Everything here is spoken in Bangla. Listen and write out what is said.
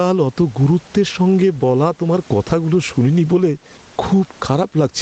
অত গুরুত্বের সঙ্গে বলা তোমার কথাগুলো শুনিনি বলে খুব খারাপ লাগছে